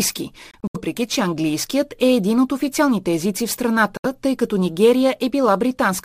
въпреки че английският е един от официалните езици в страната, тъй като Нигерия е била британска